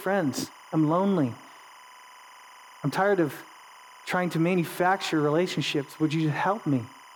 friends. I'm lonely. I'm tired of trying to manufacture relationships. Would you help me?